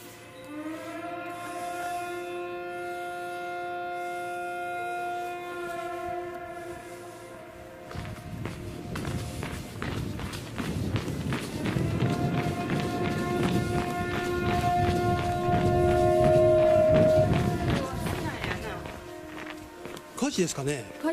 火事ですかね火